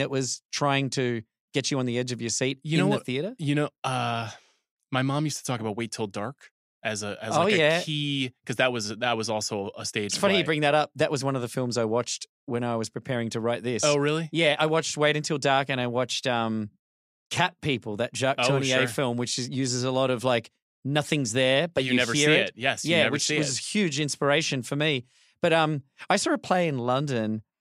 that was trying to get you on the edge of your seat you in know the what, theater? You know, uh, my mom used to talk about wait till dark as a as oh, like yeah. a key because that was that was also a stage. It's funny you bring that up. That was one of the films I watched when I was preparing to write this. Oh really? Yeah, I watched Wait Until Dark and I watched um, Cat People, that Jacques oh, Tourneur sure. film, which is, uses a lot of like nothing's there, but you, you never hear it. it. Yes, yeah, which was a huge inspiration for me. But um, I saw a play in London,